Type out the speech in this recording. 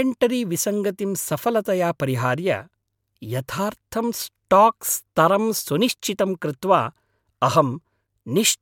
इन्वेन्टरीविसङ्गतिं सफलतया परिहार्य, यथार्थं स्टाक् स्तरं सुनिश्चितं कृत्वा अहं